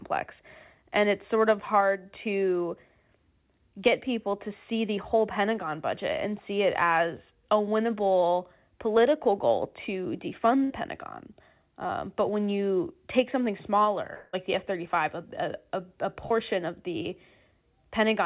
complex. And it's sort of hard to get people to see the whole Pentagon budget and see it as a winnable political goal to defund the Pentagon. Um, but when you take something smaller, like the F 35, a, a, a portion of the Pentagon